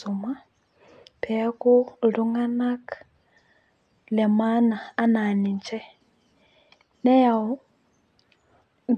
peeku iltung'anak lemaana anaa ninche. Neyau